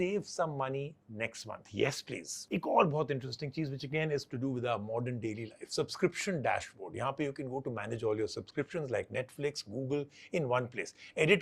save some money next month. Yes, please. एक और बहुत interesting चीज which again is to do with our modern daily life. Subscription dashboard. यहाँ you can go to manage all your subscriptions like Netflix, Google in one place. Edit